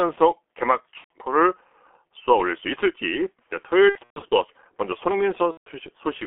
연속 개막 축포를 쏘아 올릴 수 있을지 토요일 스포츠 버스 먼저 손흥민 선수 소식으로